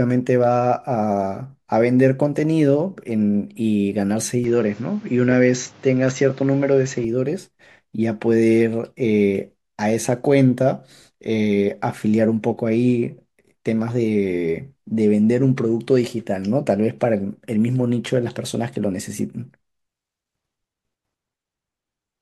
básicamente va a, a vender contenido en- y ganar seguidores, ¿no? Y una vez tenga cierto número de seguidores, ya poder eh, a esa cuenta, eh, afiliar un poco ahí. temas de, de vender un producto digital, ¿no? Tal vez para el el mismo nicho de las personas que lo necesitan.